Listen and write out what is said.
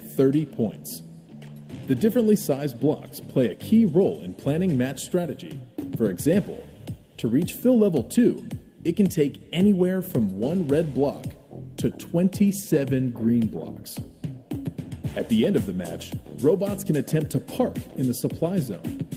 30 points. The differently sized blocks play a key role in planning match strategy. For example, to reach fill level 2, it can take anywhere from one red block to 27 green blocks. At the end of the match, robots can attempt to park in the supply zone.